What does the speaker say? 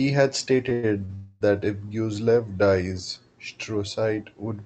had stated that if Gyuzelev dies, Shturcite would